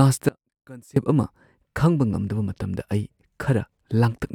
ꯀ꯭ꯂꯥꯁꯇ ꯑꯃ ꯈꯪꯕ ꯉꯝꯗꯕ ꯃꯇꯝꯗ ꯑꯩ ꯈꯔ ꯂꯥꯡꯇꯛꯅꯕ